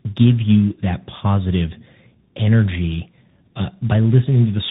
give you that positive energy uh, by listening to the